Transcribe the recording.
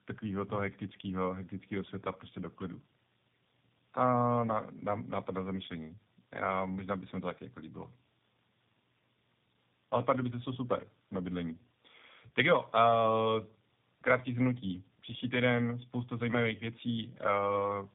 takového toho hektického, hektického světa prostě do klidu. A na, na, nápad na zamišlení. A možná by se mi to taky jako líbilo. Ale Pardubice jsou super na bydlení. Tak jo, uh, krátký zhrnutí. Příští týden spousta zajímavých věcí. Uh,